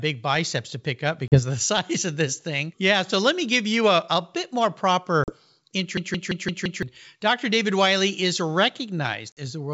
big biceps to pick up because of the size of this thing. Yeah. So let me give you a, a bit more proper introduction Dr. David Whyley is recognized as the